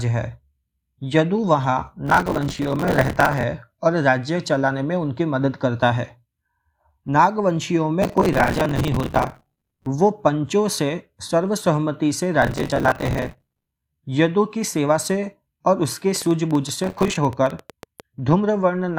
है यदु वहाँ नागवंशियों में रहता है और राज्य चलाने में उनकी मदद करता है नागवंशियों में कोई राजा नहीं होता वो पंचों से सर्वसहमति से राज्य चलाते हैं यदु की सेवा से और उसके सूझबूझ से खुश होकर धूम्रवर्ण